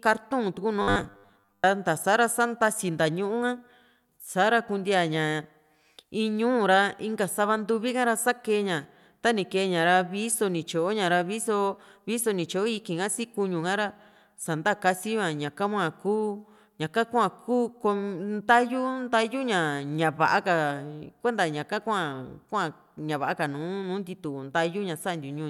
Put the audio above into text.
kartun tu´nua nta ntasara sa ntasinta ñuu´ka sa´ra kuntia ña in ñúú ra inka savca ntuvi ha´ra sa tani kee ña ra vii so ni tyoña ra vii so ni tyo ikii´n ha si kuñu ka ra san´ta kasiyo´a ñaka kuu ñaka hua kuu comi ntayu ntayu ña va´a ka kuenta ñaka kuaa ña va´a ka nùù ntitu ntayu ña santiu ñuu